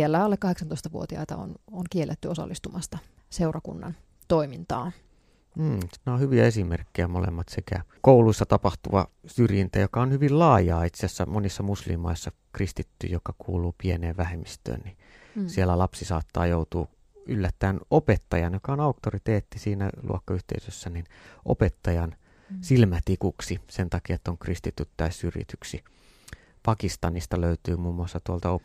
siellä alle 18-vuotiaita on, on kielletty osallistumasta seurakunnan toimintaan. Mm, nämä on hyviä esimerkkejä molemmat sekä kouluissa tapahtuva syrjintä, joka on hyvin laajaa itse asiassa monissa muslimaissa kristitty, joka kuuluu pieneen vähemmistöön, niin mm. siellä lapsi saattaa joutua yllättäen opettajan, joka on auktoriteetti siinä luokkayhteisössä, niin opettajan mm. silmätikuksi sen takia, että on kristitty tai syrjityksi. Pakistanista löytyy muun muassa tuolta Open